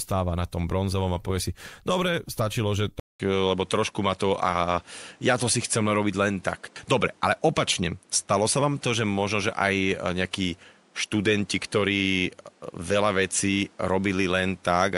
ostáva na tom bronzovom a povie si, dobre, stačilo, že tak, e, lebo trošku ma to a ja to si chcem robiť len tak. Dobre, ale opačne, stalo sa vám to, že možno, že aj e, nejaký študenti, ktorí e, veľa vecí robili len tak